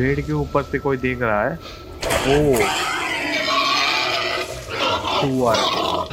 पेड़ के ऊपर से कोई देख रहा है ओह सुअर